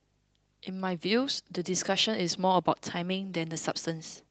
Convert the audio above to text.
in my views the discussion is more about timing than the substance